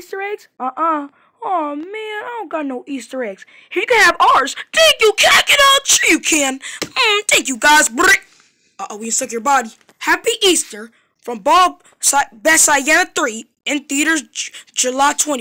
Easter eggs? Uh-uh. Oh man, I don't got no Easter eggs. Here you can have ours. Thank you, Kakadog. Sure you can. Mm, thank you guys. Uh oh, we suck your body. Happy Easter from Bob Best Sienna 3 in theaters July 20,